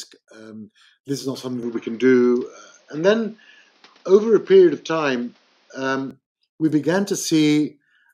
Um, this is not something we can do." Uh, and then over a period of time, um, we began to see